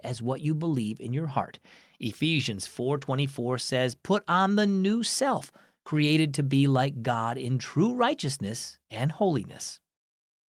as what you believe in your heart. Ephesians 4:24 says, "Put on the new self, created to be like God in true righteousness and holiness."